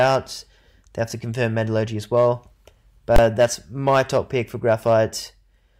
out. They have to confirm metallurgy as well. But that's my top pick for graphite.